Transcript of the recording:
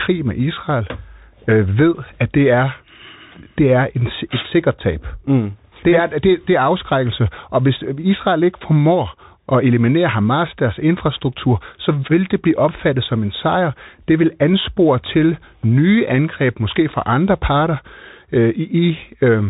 krig med Israel, øh, ved, at det er, det er en, et sikkert tab. Mm. Det er, det, det er afskrækkelse. Og hvis Israel ikke formår at eliminere Hamas, deres infrastruktur, så vil det blive opfattet som en sejr. Det vil anspore til nye angreb, måske fra andre parter øh, i, i øh,